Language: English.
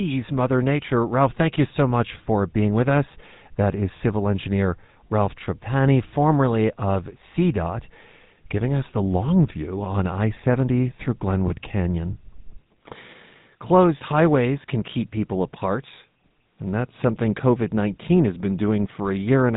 tease Mother Nature? Ralph, thank you so much for being with us. That is civil engineer Ralph Trapani, formerly of CDOT, giving us the long view on I 70 through Glenwood Canyon. Closed highways can keep people apart, and that's something COVID 19 has been doing for a year and